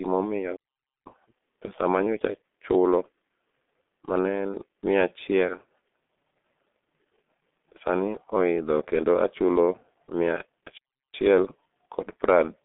gimomio pesa manyocha chulo mane en mia achiel sani oidho kendo achulo mia achiel kod